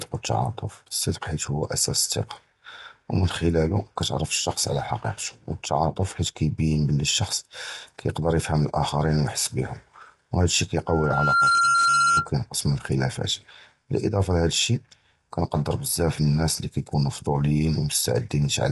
וְהַתַּעְטּוּף, אֶל-סִדְק כִּיּוּ הוּוּ אַסָּאס אֶל-תִּקָּה, וּמִנְּחוּ לִי כִּתְעַרֵף אֶל-שִי וַחְד עַל חַקִּיקְתוֹ, וְהַתַּעְטּוּף כִּיּוּ כִּיּוֹבִּין בְּלִי אִנָּהּ אֶל-שִי וַחְד יִכַּדַּר יְפַהְם אֶת הַאַחְרִין וְיַחְסּוּ בְּהּוּם, וְהַדָּא כִּיַּקְוִי אֶל-עֲלָאקָּאת הָאִנְסָאנִיָּה וְכִיַּנְקַּס מִן אֶל-כְּלָאפָּאת, וּבְּהַתּוֹסֵפֶת לַדָּא כִּנְקַדַּר בְּזַבַּא נָּאס לִי כִּתְקוּנוּ פֻצּוּלִיִּין וְמֻסְתַעְדִּין נִתְעַלְּמוּ